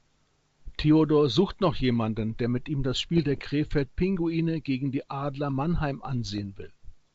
Theodor sucht noch jemanden, der mit ihm das Spiel der Krefeld Pinguine gegen die Adler Mannheim ansehen will.